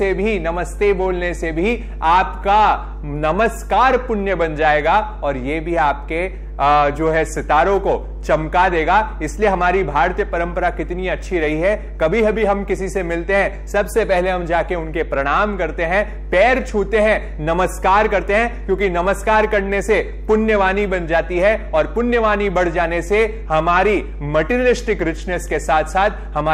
से भी नमस्ते बोलने से भी आपका नमस्कार पुण्य बन जाएगा और ये भी आपके जो है सितारों को चमका देगा इसलिए हमारी भारतीय परंपरा कितनी अच्छी रही है कभी कभी हम किसी से मिलते हैं सबसे पहले हम जाके उनके प्रणाम करते हैं पैर छूते हैं नमस्कार करते हैं क्योंकि नमस्कार करने से पुण्यवानी बन जाती है और पुण्यवानी बढ़ जाने से हमारी मटेरियलिस्टिक रिचनेस के साथ साथ हमारी